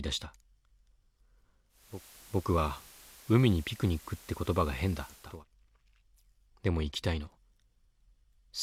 い出した。僕は、海にピクニックって言葉が変だと笑った。でも行きたいの。ス